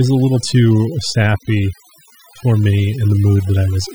is a little too sappy for me and the mood that I was